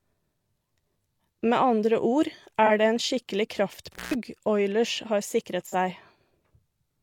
Med andre ord er det en skikkelig kraftplugg Oilers har sikret seg.